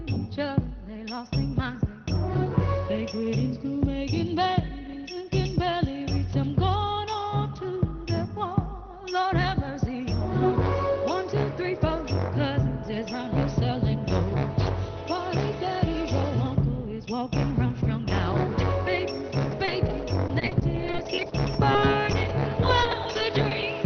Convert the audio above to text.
each other, they lost their minds, they gone. They quit in school.